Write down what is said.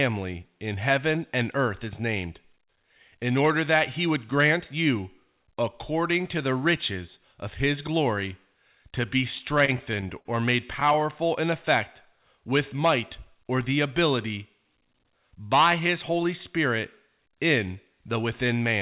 family in heaven and earth is named, in order that he would grant you, according to the riches of his glory, to be strengthened or made powerful in effect with might or the ability by his Holy Spirit in the within